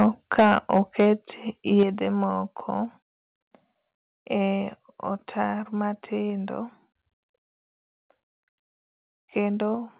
ka oket yedhe moko e otar matindo. Kendo